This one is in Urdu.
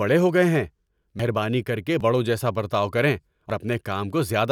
بڑے ہو گئے ہیں! مہربانی کر کے بڑوں جیسا برتاؤ کریں اور اپنے کام کو زیادہ